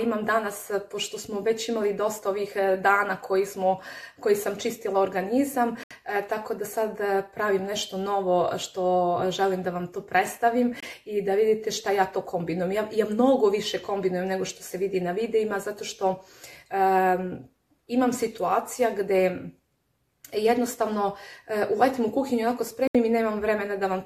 imam danas, pošto smo već imali dosta ovih dana koji, koji sam čistila organizam, tako da sad pravim nešto novo što želim da vam to predstavim i da vidite šta ja to kombinujem. Ja, mnogo više kombinujem nego što se vidi na videima, zato što imam situacija gdje jednostavno e, uletim u kuhinju, onako spremim i nemam vremena da vam